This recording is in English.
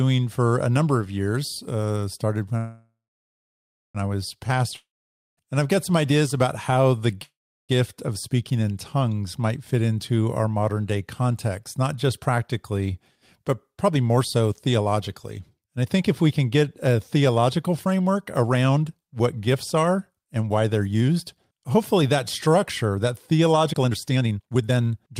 doing for a number of years, uh, started when I was pastoring. And I've got some ideas about how the gift of speaking in tongues might fit into our modern day context, not just practically, but probably more so theologically. And I think if we can get a theological framework around what gifts are, and why they're used. Hopefully, that structure, that theological understanding, would then